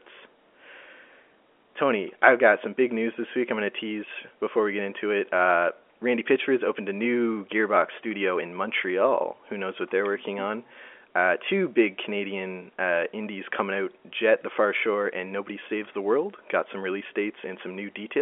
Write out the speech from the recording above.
notes. Tony, I've got some big news this week. I'm going to tease before we get into it. Uh, Randy Pitchford's opened a new Gearbox studio in Montreal. Who knows what they're working on? Uh, two big Canadian uh, indies coming out Jet the Far Shore and Nobody Saves the World. Got some release dates and some new details